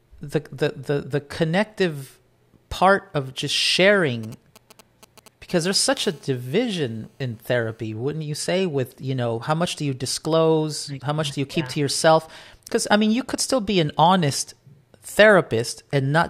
the, the the the connective part of just sharing because there's such a division in therapy wouldn't you say with you know how much do you disclose how much do you keep yeah. to yourself because i mean you could still be an honest therapist and not